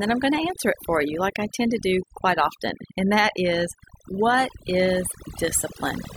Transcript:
then I'm going to answer it for you, like I tend to do quite often. And that is, what is discipline?